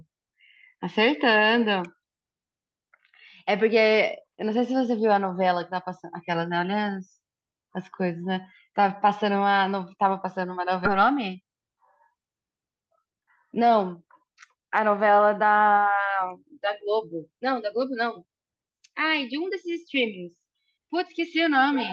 Acertando. É porque, eu não sei se você viu a novela que tá passando, aquela, né? Olha as, as coisas, né? Tava passando uma, no- tava passando uma novela que é o nome? Não, a novela da, da Globo. Não, da Globo não. Ai, de um desses streamings. Putz, esqueci o nome.